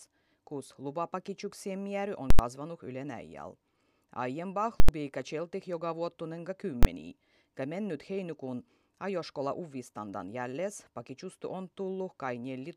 kus lupapakityksien määry on kasvanut yle näijäl. lubii kacheltih joka vuottunenga kymmenii, ka mennyt heinukuun ajoskola uvistandan jälles pakitustu on tullu kai nelli